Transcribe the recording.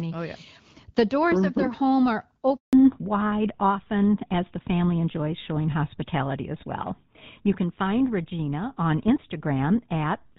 Oh yeah. The doors of their mm-hmm. home are open wide often as the family enjoys showing hospitality as well. You can find Regina on Instagram at